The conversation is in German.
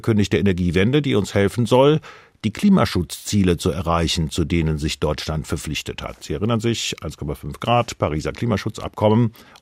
angekündigte Energiewende, die uns helfen soll, die Klimaschutzziele zu erreichen, zu denen sich Deutschland verpflichtet hat. Sie erinnern sich, 1,5 Grad, Pariser Klimaschutzabkommen.